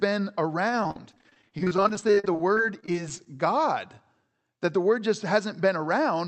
been around. He goes on to say that the word is God, that the word just hasn't been around,